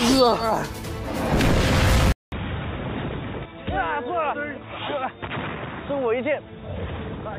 下了！刺，收一剑，